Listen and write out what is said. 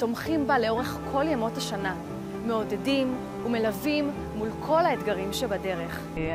ותומכים בה לאורך כל ימות השנה, מעודדים ומלווים מול כל האתגרים שבדרך. אה,